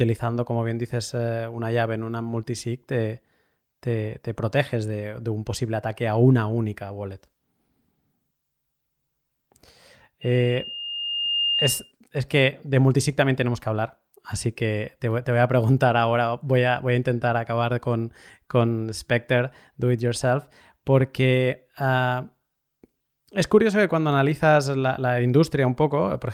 utilizando, como bien dices, eh, una llave en una multisig, te, proteges de, un posible ataque a una única wallet. Eh, es, que de multisig también tenemos que hablar. Así que te, voy a preguntar ahora, voy a, voy a intentar acabar con, con Spectre, Do It Yourself, porque ah, es curioso que cuando analizas la, industria un poco, por